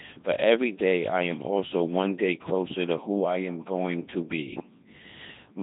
but every day I am also one day closer to who I am going to be.